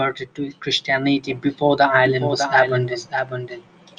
converted to Christianity before the island was abandoned.